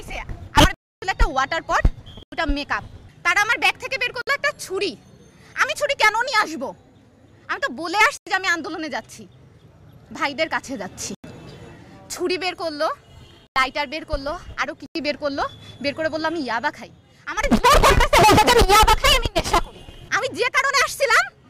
পাইছে আমার ছিল একটা ওয়াটার পট দুটো মেকআপ তারা আমার ব্যাগ থেকে বের করলো একটা ছুরি আমি ছুরি কেন নিয়ে আসবো আমি তো বলে আসছি যে আমি আন্দোলনে যাচ্ছি ভাইদের কাছে যাচ্ছি ছুরি বের করলো লাইটার বের করলো আরও কি কি বের করলো বের করে বললো আমি ইয়াবা খাই আমার জোর করতেছে বলতে আমি